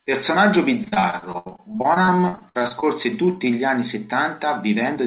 Personaggio bizzarro, Bonham trascorse tutti gli anni settanta vivendo